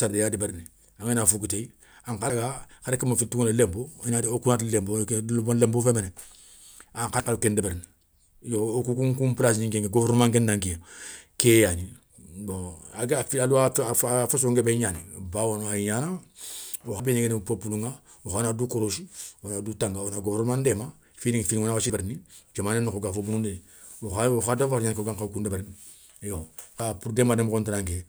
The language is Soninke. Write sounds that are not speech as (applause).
sardé ya débérini angana fo kitéyé, an kha raga hari komo fili tougana limpot wo kouna ti limpot, wanda limpot fé méné ankha khawa ken débérini, yo wo kou nkou plassi nkéŋa gouvernement nkénda nké ké yaani, (hesitation) a fasso nguébé gnani. bawoni a ya gnana wo béni guéni peupoulou ŋa wo khana dou kourossi wona dou tanga wona gouvernement ndéma fini ŋa fini wona wassi débérini, diamané nokho ga fo bonondini, wo kha devoir gnani kéŋa wongakhaw koun débérini yo kha pour démandé mokhon tanan ké,